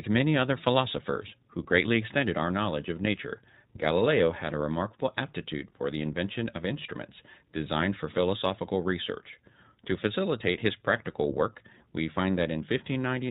many other philosophers, who greatly extended our knowledge of nature, Galileo had a remarkable aptitude for the invention of instruments designed for philosophical research. To facilitate his practical work, we find that in 1599